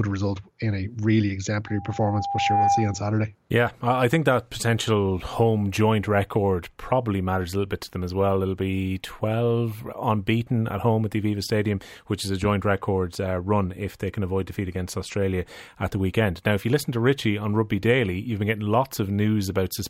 result in a really exemplary performance. But sure, we'll see on Saturday. Yeah, I think that potential home joint record probably matters a little bit to them as well. It'll be 12 unbeaten at home at the Aviva Stadium, which is a joint records uh, run if they can avoid defeat against Australia at the weekend. Now, if you listen to Richie on Rugby Daily, you've been getting lots of news about